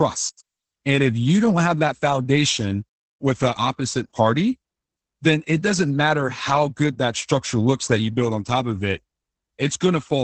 trust, and if you don't have that foundation with the opposite party, then it doesn't matter how good that structure looks that you build on top of it. It's going to fall